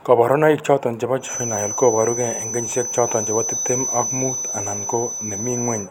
koborunaik choton chebo juvinile koboru gee an konyisiek choton bo tibtem ak mut anan ko nemi ngweny